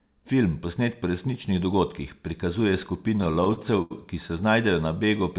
Film, posnet po resničnih dogodkih, prikazuje skupino lovcev, ki se znajdejo na begu